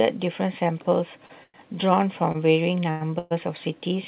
different samples drawn from varying numbers of cities